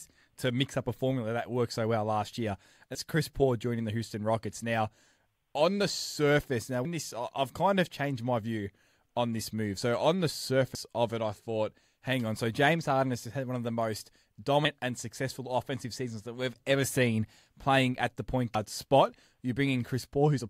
to mix up a formula that worked so well last year. And that's Chris Paul joining the Houston Rockets. Now, on the surface, now when this, I've kind of changed my view on this move. So on the surface of it, I thought hang on. So James Harden has had one of the most dominant and successful offensive seasons that we've ever seen playing at the point guard spot. You bring in Chris Paul, who's a